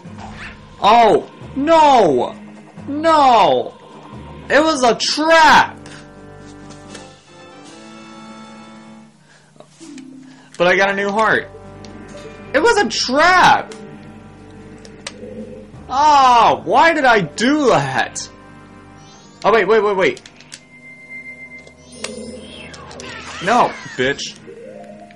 Oh! No! No! It was a trap! But I got a new heart. It was a trap! Ah, oh, why did I do that? Oh, wait, wait, wait, wait. No, bitch.